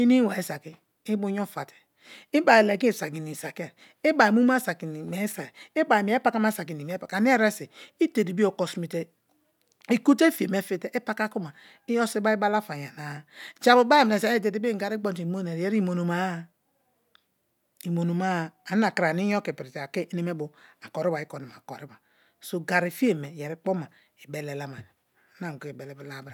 inimi bar saki ibu inayo fate i beba legi baki in isakie, i beha muma saki ini imie se, i beba mie pakama saki ini imie pakai ane ere sin i dede bio oko te iku te fiye me fite paka kuma, iyeri so i bar balafa yanara jupu bai meneso dede bo i gari gbon te i monai yeri imonoma-a, imonomaria ani na kra ani inyo ke iprite a ke eneme bo a kori bari korinama koriba so gari fiye me yeri kpoma i bele lanai, ane ani ke ibele bele bra.